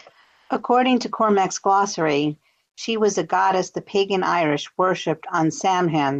According to "Cormac's Glossary", she was a goddess the pagan Irish worshipped on Samhain.